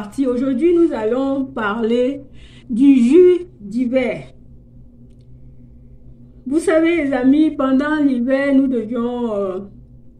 parti. Aujourd'hui, nous allons parler du jus d'hiver. Vous savez, les amis, pendant l'hiver, nous devions euh,